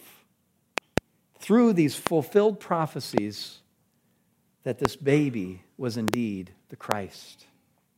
through these fulfilled prophecies that this baby was indeed the Christ.